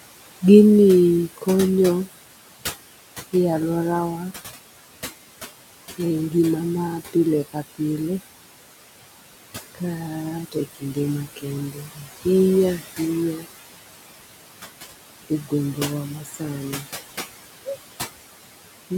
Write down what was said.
Gini konyo e aluora wa e ngima ma pile ka pile ka tek ngima kende ahinya ahinya e gwenge wa ma sani.